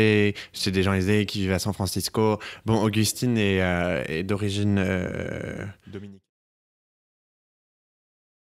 aisés, c'est des gens aisés qui vivent à San Francisco. Bon, Augustine est, euh, d'origine euh, dominicaine, non Ouais, quelque chose comme ça. Mais bon, Dom